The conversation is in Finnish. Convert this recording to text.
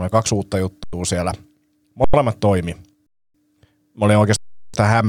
oli kaksi uutta juttua siellä. Molemmat toimi. Mä olin oikeastaan